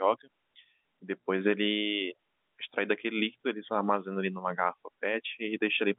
mandioca E depois ele extrai daquele líquido, ele se armazena ali numa garrafa PET e deixa ali